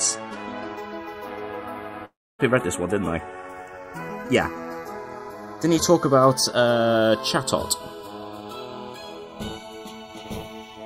definitely read this one, didn't I? Yeah. Didn't he talk about uh, Chatot?